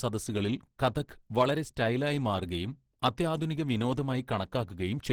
സദസ്സുകളിൽ കഥക് വളരെ സ്റ്റൈലായി മാറുകയും അത്യാധുനിക വിനോദമായി കണക്കാക്കുകയും